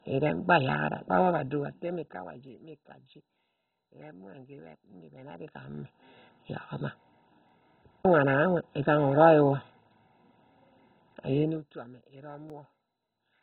Ítte nna aremi mma aor înei, mmusi egagene egbi wor nga akaka your mme asasor your adouro atte îmeren wur îrom bah abe auor